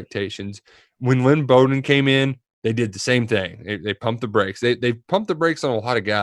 expectations. When Lynn Bowden came in, they did the same thing. They, they pumped the brakes. They they pumped the brakes on a lot of